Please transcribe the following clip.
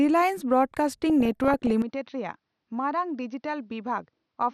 Reliance broadcasting network limited ᱨᱮᱭᱟᱜ ᱢᱟᱨᱟᱝ digital ᱵᱤᱵᱷᱟᱜᱽ